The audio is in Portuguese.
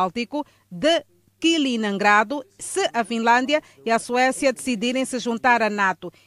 báltico de Kilinangrado, se a Finlândia e a Suécia decidirem se juntar à NATO.